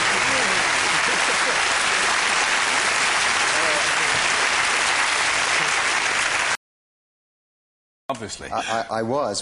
obviously. I, I, I, was.